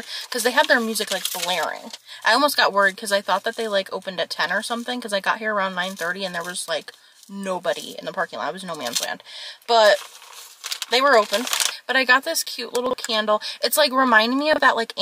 because they have their music like blaring. I almost got worried because I thought that they like opened at 10 or something because I got here around 9.30 and there was like nobody in the parking lot. It was no man's land. But they were open. But I got this cute little candle. It's like reminding me of that like